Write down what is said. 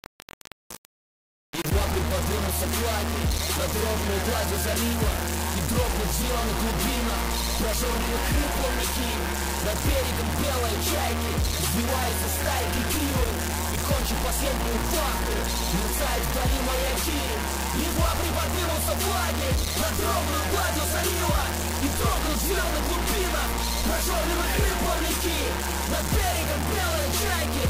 Едва приподымутся флаги Над ровную гладью залива И дрогнут в зеленых глубинах Прожорливых рыб ломники Над берегом белые чайки взбиваются стаи крикливой И кончив последнюю вахту Мерцают вдали маяки Едва приподымутся флаги Над ровную гладью залива И дрогнут в зеленых глубинах Прожорливых рыб ломники Над берегом белые чайки